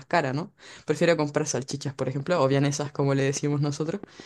cara, ¿no? Prefiero comprar salchichas, por ejemplo, o vienesas, como le decimos nosotros.